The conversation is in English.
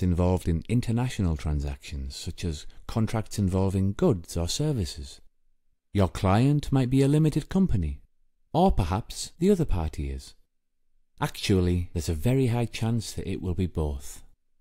involved in international transactions, such as contracts involving goods or services. Your client might be a limited company, or perhaps the other party is. Actually, there's a very high chance that it will be both.